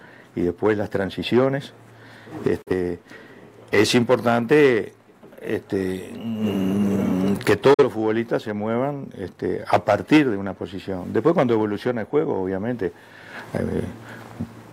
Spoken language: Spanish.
y después las transiciones, este, es importante este, que todos los futbolistas se muevan este, a partir de una posición. Después cuando evoluciona el juego, obviamente, eh,